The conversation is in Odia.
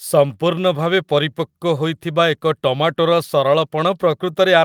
ସମ୍ପୂର୍ଣ୍ଣ ଭାବେ ପରିପକ୍ୱ ହୋଇଥିବା ଏକ ଟମାଟୋର ସରଳପଣ ପ୍ରକୃତରେ